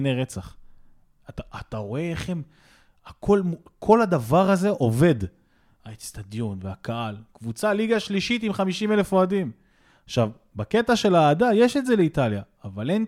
רצח. אתה, אתה רואה איך הם... הכל, כל הדבר הזה עובד. האצטדיון והקהל, קבוצה ליגה שלישית עם 50 אלף אוהדים. עכשיו, בקטע של האהדה, יש את זה לאיטליה, אבל אין